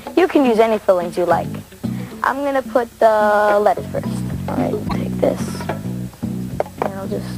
You can use any fillings you like. I'm gonna put the lettuce first. All right, take this, and I'll